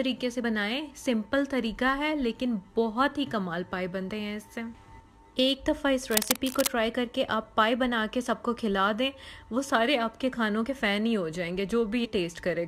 तरीके से बनाएं सिंपल तरीका है लेकिन बहुत ही कमाल पाए बनते हैं इससे एक दफ़ा इस रेसिपी को ट्राई करके आप पाई बना के सबको खिला दें वो सारे आपके खानों के फ़ैन ही हो जाएंगे जो भी टेस्ट करेगा